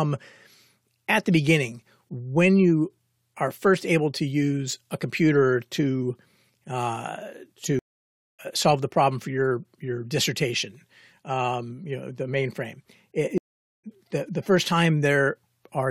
at the beginning when you are first able to use a computer to uh, to uh, solve the problem for your your dissertation, um, you know the mainframe. It, it, the, the first time there are